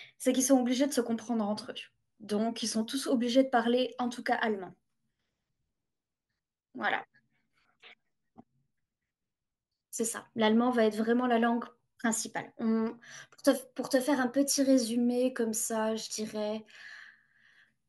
c'est qu'ils sont obligés de se comprendre entre eux. Donc, ils sont tous obligés de parler, en tout cas, allemand. Voilà, c'est ça. L'allemand va être vraiment la langue principale. On- Pour te, pour te faire un petit résumé comme ça, je dirais